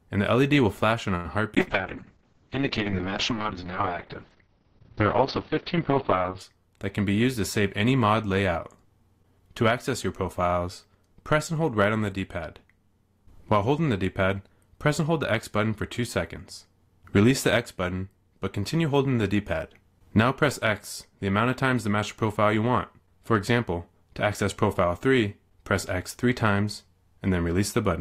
and the LED will flash in a heartbeat pattern, indicating the master mod is now active. There are also 15 profiles that can be used to save any mod layout. To access your profiles, press and hold right on the D-pad. While holding the D-pad, press and hold the X button for 2 seconds. Release the X button, but continue holding the D-pad. Now press X the amount of times the master profile you want. For example, to access profile 3, press X 3 times and then release the